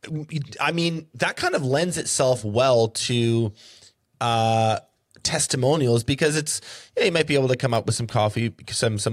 I mean, that kind of lends itself well to uh, testimonials because it's yeah, you might be able to come up with some coffee, some some